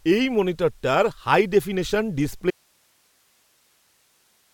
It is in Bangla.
এই মনিটরটার হাই ডেফিনিশন ডিসপ্লের